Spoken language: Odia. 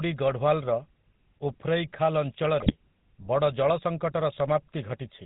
ଗଢ଼ୱାଲର ଉଫ୍ରୈଖାଲ୍ ଅଞ୍ଚଳରେ ବଡ଼ ଜଳ ସଙ୍କଟର ସମାପ୍ତି ଘଟିଛି ।